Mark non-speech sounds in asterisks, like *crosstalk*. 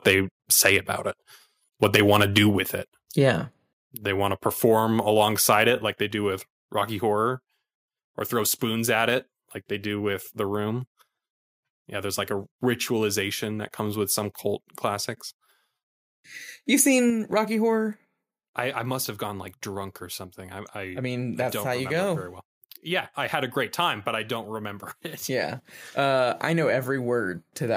they say about it, what they want to do with it. Yeah. They want to perform alongside it like they do with Rocky Horror or throw spoons at it like they do with The Room. Yeah, there's like a ritualization that comes with some cult classics. You've seen Rocky Horror? I, I must have gone like drunk or something. I I, I mean that's how you go. Very well yeah, I had a great time, but I don't remember *laughs* it. Yeah. Uh, I know every word to that